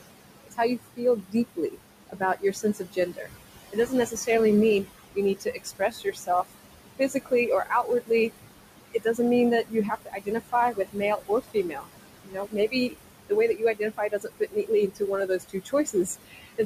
It's how you feel deeply about your sense of gender. It doesn't necessarily mean you need to express yourself physically or outwardly. It doesn't mean that you have to identify with male or female. You know, maybe the way that you identify doesn't fit neatly into one of those two choices. And